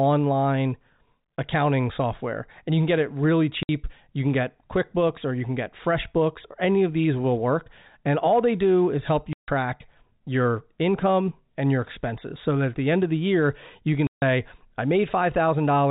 online accounting software. And you can get it really cheap. You can get QuickBooks or you can get FreshBooks or any of these will work. And all they do is help you track your income and your expenses so that at the end of the year, you can say, I made $5,000.